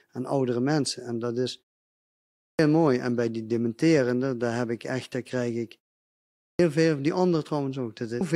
en oudere mensen. En dat is heel mooi. En bij die dementerende, daar heb ik echt, daar krijg ik heel veel, die andere trouwens ook, daar, zoveel